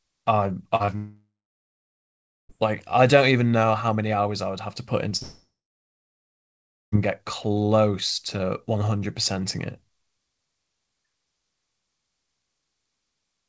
I I've like I don't even know how many hours I would have to put into get close to 100%ing it.